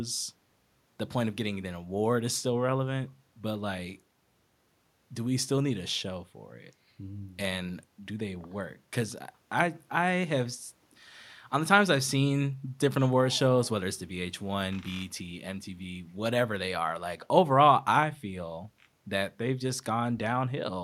the point of getting an award is still relevant, but like, do we still need a show for it? Mm. And do they work? Because I I have on the times I've seen different award shows, whether it's the VH1, BET, MTV, whatever they are, like overall, I feel that they've just gone downhill.